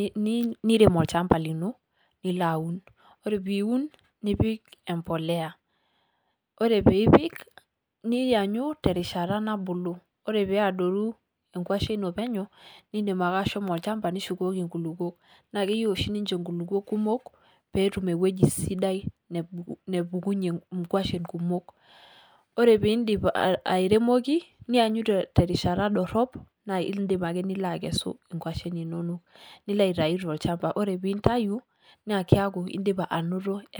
nirem olchamba lino nilo aun. Ore piun nipik emboleya , ore pipik niyanyu terishata nabulu ore peadoru enkuashe ino penyo nidim ake ashomo olchamba nishukoki nkulupuok. Naa keyieu oshi ninche nkulupuok kumok petum eweji sidai nepukunye nkushuen kumok. Ore pidim airemoki nianyu terishata dorop nidip ake nilo akesu nkuashen inonok. Nilo aitayu tolchamba, ore pintayu naa keaku idipa anoto